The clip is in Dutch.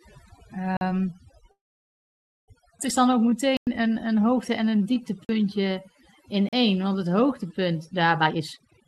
Ehm, is dan ook meteen een, een hoogte- en een dieptepuntje in één. Want het hoogtepunt daarbij is